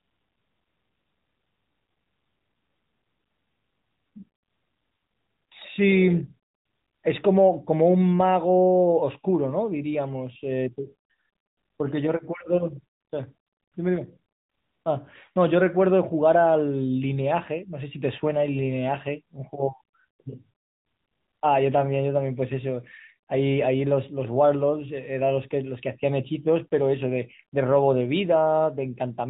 Sí, es como, como un mago oscuro, ¿no? Diríamos, eh, porque yo recuerdo... sí. Dime, dime. Ah, no, yo recuerdo jugar al Lineaje, no sé si te suena el Lineaje, un juego... Ah, yo también, yo también, pues eso. Ahí, ahí los, los Warlords eh, eran los que, los que hacían hechizos, pero eso de, de robo de vida, de